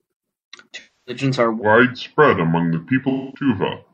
Two religions are widespread among the people Tuva: